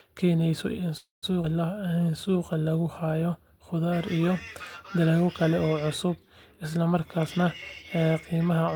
keenaysa in suuqa lagu hayo khudaar iyo dalagyo kale oo cusub isla markaasna qiimaha